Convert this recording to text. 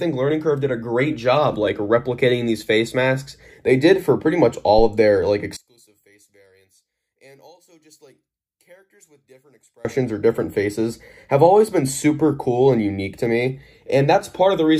think Learning Curve did a great job, like, replicating these face masks. They did for pretty much all of their, like, exclusive face variants. And also just, like, characters with different expressions or different faces have always been super cool and unique to me. And that's part of the reason